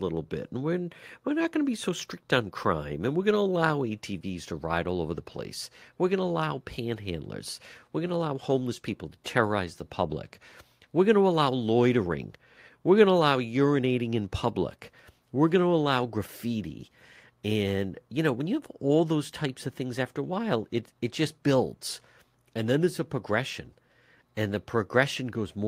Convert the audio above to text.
little bit and we're, we're not going to be so strict on crime and we're going to allow ATVs to ride all over the place. We're going to allow panhandlers. We're going to allow homeless people to terrorize the public. We're going to allow loitering. We're going to allow urinating in public. We're going to allow graffiti. And, you know, when you have all those types of things after a while, it, it just builds. And then there's a progression and the progression goes more